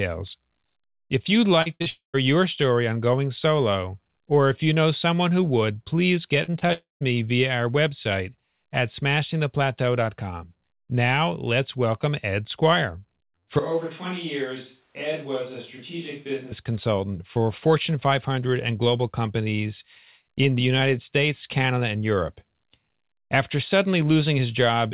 details. If you'd like to your story on going solo, or if you know someone who would, please get in touch me via our website at smashingtheplateau.com. Now, let's welcome Ed Squire. For over 20 years, Ed was a strategic business consultant for Fortune 500 and global companies in the United States, Canada, and Europe. After suddenly losing his job